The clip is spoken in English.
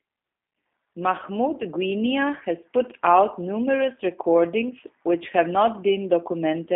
Mahmoud Guinia has put out numerous recordings, which have not been documented